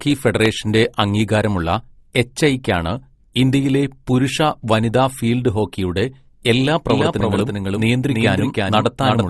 ഫെഡറേഷന്റെ അംഗീകാരമുള്ള 'എച്ഐ'ക്കാണ് ഇന്ത്യയിലെ പുരുഷ, വനിതാ ഫീൽഡ് ഹോക്കിയുടെ എല്ലാ പ്രവർത്തനങ്ങളും നിയന്ത്രിക്കാനും നടത്താനുമുള്ള